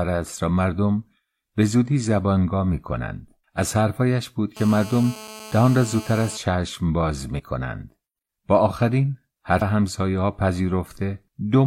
را مردم به زودی زبانگا کنند از حرفایش بود که مردم دهان را زودتر از چشم باز میکنند با آخرین حرف همسایه ها پذیرفته دو